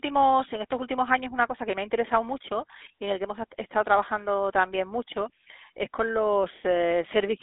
últimos, en estos últimos años una cosa que me ha interesado mucho y en el que hemos estado trabajando también mucho es con los eh, servicios